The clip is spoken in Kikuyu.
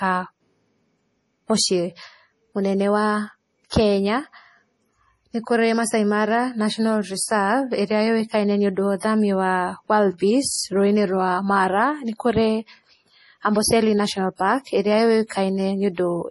ka mũciĩ mũnene wa Kenya, nĩ kũrĩ Maasai Mara National Reserve ĩrĩa yũĩkaine nĩ ũndũ wa ithamĩrio rĩa wildbeast rũĩinĩ rwa Mara, nĩ kũrĩ Amboseli National Park ĩrĩa yũĩkaine nĩ ũndũ